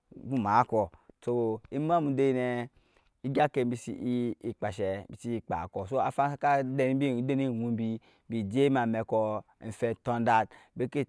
Ku makoɔ so emma mudai nɛ egyagkɛ bisi e kpashɛ bisi enyi kpa kɔɔ so amfang den bi jɛ mamɛkɔɔ enfɛ tundat bikisi